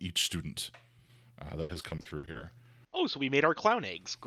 each student uh, that has come through here. Oh, so we made our clown eggs.